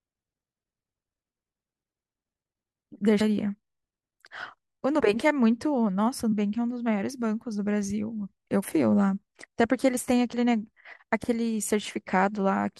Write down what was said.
Deixaria. O Nubank é muito. Nossa, o Nubank é um dos maiores bancos do Brasil. Eu confio lá. Até porque eles têm aquele, ne- aquele certificado lá